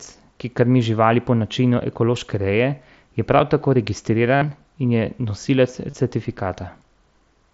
ki krmi živali po načinu ekološke reje, je prav tako registriran in je nosilec certifikata.